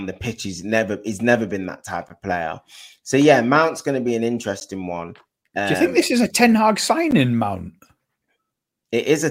the pitch. He's never he's never been that type of player. So yeah, Mount's going to be an interesting one. Um, do you think um, this is a Ten Hag signing, Mount? It is a